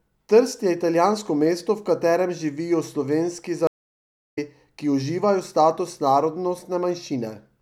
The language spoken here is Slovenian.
Trst je italijansko mesto, v katerem živijo slovenski ki uživajo status narodnostne manjšine.